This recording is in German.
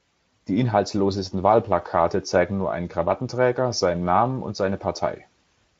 Die inhaltslosesten Wahlplakate zeigen nur einen Krawattenträger, seinen Namen und seine Partei.